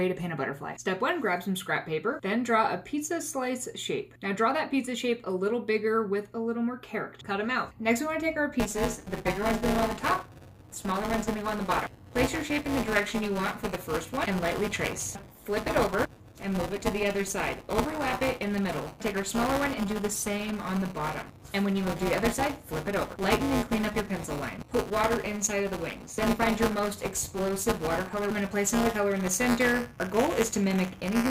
to paint a butterfly. Step one, grab some scrap paper, then draw a pizza slice shape. Now draw that pizza shape a little bigger with a little more character. Cut them out. Next, we wanna take our pieces. The bigger one's gonna go on the top, smaller one's gonna go on the bottom. Place your shape in the direction you want for the first one and lightly trace. Flip it over, and move it to the other side. Overlap it in the middle. Take our smaller one and do the same on the bottom. And when you move to the other side, flip it over. Lighten and clean up your pencil line. Put water inside of the wings. Then find your most explosive watercolor. I'm going to place some of the color in the center. Our goal is to mimic anything